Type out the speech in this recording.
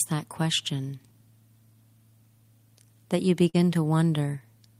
that question, that you begin to wonder,